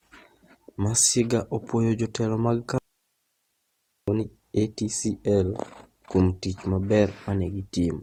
Masiga opwoyo jotelo mag kambi ni ATCL kuom tich maber ma ne gitimo.